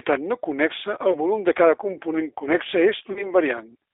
varietat no connexa, volum de cada component connexa és l'invariant.